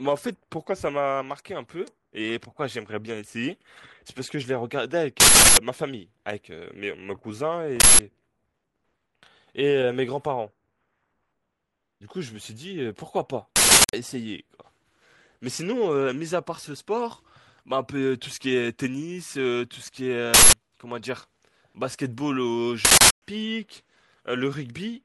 moi en fait pourquoi ça m'a marqué un peu et pourquoi j'aimerais bien essayer, c'est parce que je l'ai regardé avec euh, ma famille, avec euh, mes, mes cousins et, et euh, mes grands-parents. Du coup je me suis dit euh, pourquoi pas, pourquoi pas essayer. Mais sinon, euh, mis à part ce sport, bah, un peu euh, tout ce qui est tennis, euh, tout ce qui est, euh, comment dire, basketball aux Jeux Olympiques, euh, le rugby,